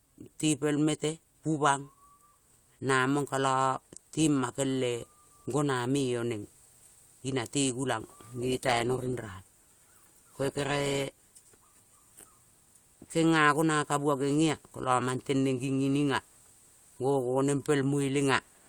tepel mete, bung bang namong kote tema kel ea gona me-e o neng ngia na te gulang nge tai no nng ral. Koi kere-e kenga gona ka bua nge nge ea, koloa mang teneng nging ea, ngo ngo neng pel moeleng ea